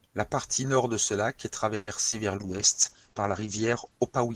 La partie Nord de ce lac est traversée vers l’Ouest par la rivière Opawica.